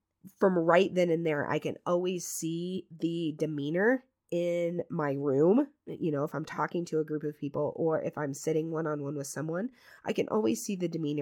from right then and there, I can always see the demeanor in my room, you know, if I'm talking to a group of people or if I'm sitting one on one with someone, I can always see the demeanor